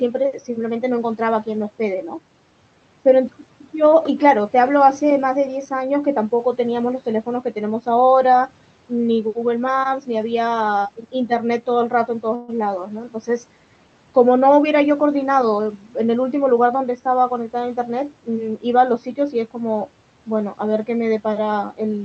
siempre, simplemente no encontraba a quien me hospede, ¿no? Pero entonces yo, y claro, te hablo hace más de 10 años que tampoco teníamos los teléfonos que tenemos ahora, ni Google Maps, ni había internet todo el rato en todos lados, ¿no? Entonces, como no hubiera yo coordinado eh, en el último lugar donde estaba conectada a internet, mm, iba a los sitios y es como, bueno, a ver qué me depara el